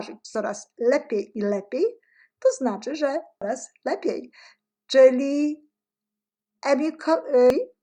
coraz lepiej i lepiej, to znaczy, że coraz lepiej. Czyli Emil Key